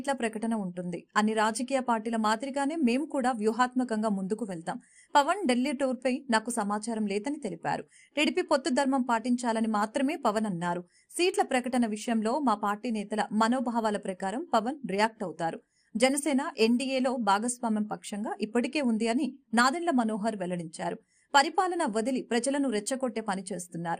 సీట్ల ప్రకటన ఉంటుంది అన్ని రాజకీయ పార్టీల మాదిరిగానే మేము కూడా వ్యూహాత్మకంగా ముందుకు వెళ్తాం పవన్ ఢిల్లీ టూర్పై నాకు సమాచారం లేదని తెలిపారు టీడీపీ పొత్తు ధర్మం పాటించాలని మాత్రమే పవన్ అన్నారు సీట్ల ప్రకటన విషయంలో మా పార్టీ నేతల మనోభావాల ప్రకారం పవన్ రియాక్ట్ అవుతారు జనసేన ఎన్డీఏలో భాగస్వామ్యం పక్షంగా ఇప్పటికే ఉంది అని నాదెండ్ల మనోహర్ వెల్లడించారు పరిపాలన వదిలి ప్రజలను రెచ్చగొట్టే పని చేస్తున్నారు